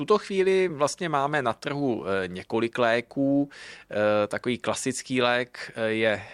tuto chvíli vlastně máme na trhu eh, několik léků. Eh, takový klasický lék je,